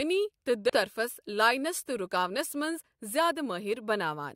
تہٕ طرفَس لاینَس تہٕ رُکاونَس منٛز زِیٛادٕ مٲہِر بناوان۔